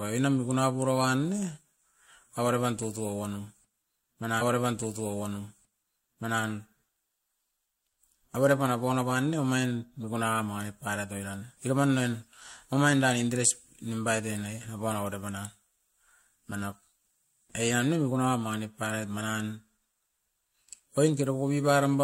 Omain nangako mikuna poro uan ne, avere pan tutou uan o. Manan averepaan apaun apan ni omain mikuna omain parait oiran, erapan nien omain daingin deresi nimpaiet e nai apuan avere pan a manap. Era ni mikuna wan manip parait mara'an oin terogo piparam